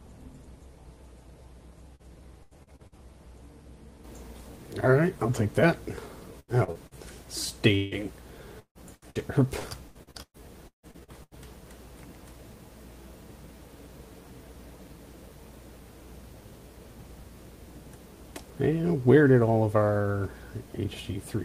All right, I'll take that. Oh, staging. Derp. And where did all of our HG3s